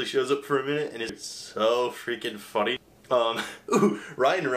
shows up for a minute, and his is so freaking funny. Um, ooh, Ryan